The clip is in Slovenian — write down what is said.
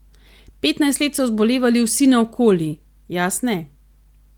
Petnajst let so zbolevali vsi naokoli, jaz ne.